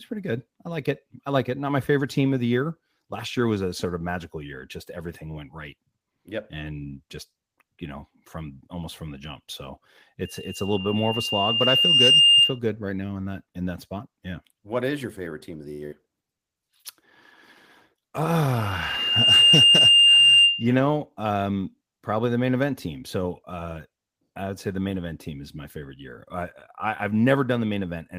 pretty good. I like it. I like it. Not my favorite team of the year. Last year was a sort of magical year. Just everything went right. Yep. And just you know from almost from the jump. So it's it's a little bit more of a slog, but I feel good. I feel good right now in that in that spot. Yeah. What is your favorite team of the year? Ah, uh, you know, um, probably the main event team. So uh, I would say the main event team is my favorite year. I, I have never done the main event,